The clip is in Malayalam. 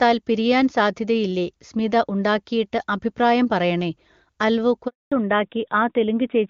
പിരിയാൻ സാധ്യതയില്ലേ സ്മിത ഉണ്ടാക്കിയിട്ട് അഭിപ്രായം പറയണേ അൽവു ഉണ്ടാക്കി ആ തെലുങ്ക്